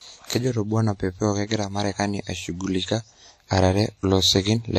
Kejoito Bwana Pompeo kegira marekani ajishugulisha erare losekin le